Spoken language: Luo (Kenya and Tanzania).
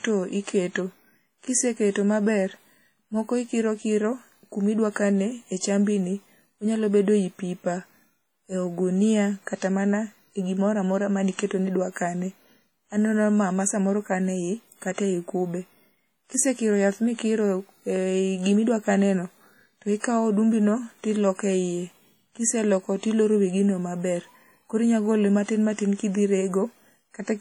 to iketo. Kiseketo maber, moko ikiro ikiro kuma idwa kane e chambi ni. Onyalo bedo i pipa, ei gunia, kata mana e gimoro amora mane iketo ni idwa kane. Aneno mama samoro kane i kata ei kube. Kisekiro yath mikiro ei gima idwa kane no ikawo odumbino, to iloko e iye. Kiseloko to iloro wi gino maber. Koro inya gole matin matin kidhi rego, kata ka